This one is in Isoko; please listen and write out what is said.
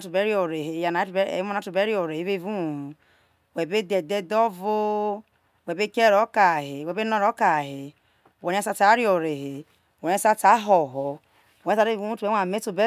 tu be re ore he emo na tu be re ore evao uwo ho we be dhe edhe edhe ovo we be no no kai he were ke so ata re ore he were so are hoho were rie so a be rue ame tu be